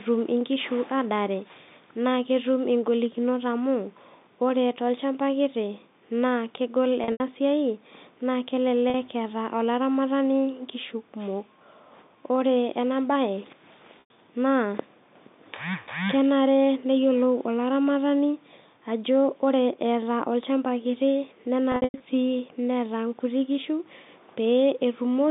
etum inkishu adaare, na ketum ing'olikinot amu ore tolchamba kiti naa kegol ena siai naa naa kelelek eata olaramatani inkishu kumok, ore ena baye baa kenare neyolou olaramatani ajo ore eata olchamba kiti nenare neata inkutik kishu, pee etumoki